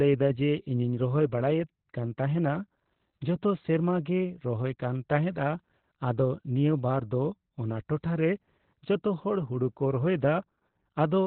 ᱞᱟᱹᱭᱮᱫᱟ ᱡᱮ ᱤᱧ ᱤᱧ ᱨᱚᱦᱚᱭ ᱵᱟᱲᱟᱭᱮᱫ ᱠᱟᱱᱛᱟᱦᱮᱸᱫ ᱼᱟ ᱡᱚᱛᱚ ᱥᱮᱨᱢᱟᱜᱮ ᱨᱚᱦᱚᱭᱮᱫ ᱠᱟᱱ ᱛᱟᱦᱮᱸᱫᱼᱟ ᱟᱫᱚ ᱱᱤᱭᱟᱹ ᱵᱟᱨ ᱫᱚ ᱚᱱᱟ ᱴᱚᱴᱷᱟᱨᱮ ᱡᱚᱛᱚᱦᱚᱲ ᱦᱩᱲᱩᱠᱩ ᱨᱚᱦᱚᱭᱮᱫᱟ ᱟᱫᱚ